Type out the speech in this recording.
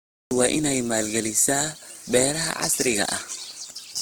Dawladdu waa inay maalgelisaa beeraha casriga ah.